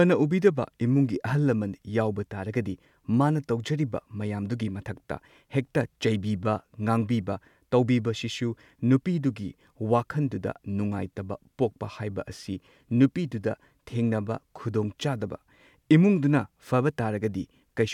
ꯎꯕꯤꯗꯕ ꯏꯃꯨꯡꯒꯤ ꯑꯍꯜ ꯂꯃꯟ ꯌꯥꯎꯕ ꯇꯥꯔꯒꯗꯤ ꯃꯥꯅ ꯇꯧꯖꯔꯤꯕ ꯃꯌꯥꯝꯗꯨꯒꯤ ꯃꯊꯛꯇ ꯍꯦꯛꯇ ꯆꯩꯕꯤꯕ ꯉꯥꯡꯕꯤꯕ ꯇꯧꯕꯤꯕꯁꯤꯁꯨ ꯅꯨꯄꯤꯗꯨꯒꯤ ꯋꯥꯈꯟꯗꯨꯗ ꯅꯨꯡꯉꯥꯏꯇꯕ ꯄꯣꯛꯄ ꯍꯥꯏꯕ ꯑꯁꯤ ꯅꯨꯄꯤꯗꯨꯗ ꯊꯦꯡꯅꯕ ꯈꯨꯗꯣꯡꯆꯥꯗꯕ ꯏꯃꯨꯡꯗꯨꯅ ꯐꯕ ꯇꯥꯔꯒꯗꯤ ꯀꯩꯁꯨ